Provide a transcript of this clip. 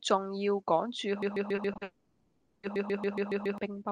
仲要趕住乒